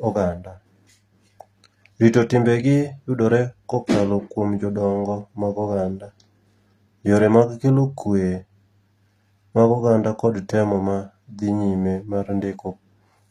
oganda. Rito timbe gi yudore kokalo kuom jodongo mag oganda. Yore mag kelo kwe mag oganda kod temo ma dhi nyime mar ndiko